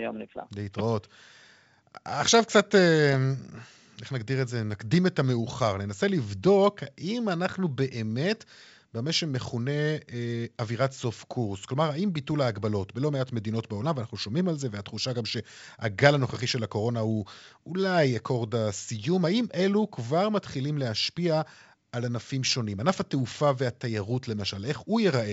יום נפלא. להתראות. עכשיו קצת, אה, איך נגדיר את זה? נקדים את המאוחר. ננסה לבדוק האם אנחנו באמת במה שמכונה אה, אווירת סוף קורס. כלומר, האם ביטול ההגבלות בלא מעט מדינות בעולם, ואנחנו שומעים על זה, והתחושה גם שהגל הנוכחי של הקורונה הוא אולי אקורד הסיום, האם אלו כבר מתחילים להשפיע על ענפים שונים. ענף התעופה והתיירות, למשל, איך הוא ייראה